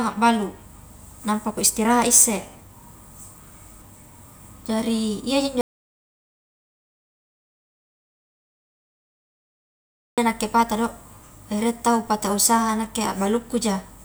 abbalu, nampa ku istirahat isse, jari iyaji njo nakke pata do, e rie tau pata usaha nakke abbalukkuja.